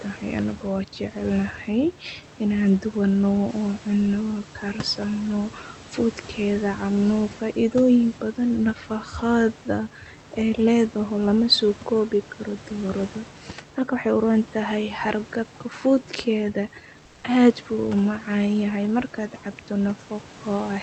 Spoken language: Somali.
anigu wan jeclanahay inan dubano oo aan cuno karsano fudkadha an cabno faidoyin badhan, nafaqada ay ledahahy lamasokobi karo, doradu halka maxay urontahay hergebka fudkeda aad buu umacanyahay markad cabto nafaqo ayad